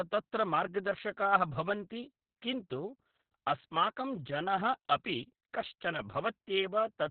तत्र मार्गदर्शकाः भवन्ति किन्तु अस्माकं जनः अपि कश्चन भवत्येव